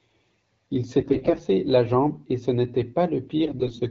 Il s'était cassé la jambe et ce n'était pas le pire de ce